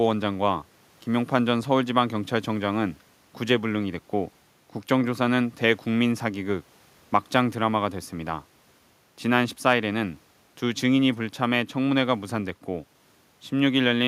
김용판 전 서울지방경찰청장은 구제불능이 됐고 국정조사는 대국민 사기극 막장 드라마가 됐습니다. 지난 14일에는 두 증인이 불참해 청문회가 무산됐고 16일 열린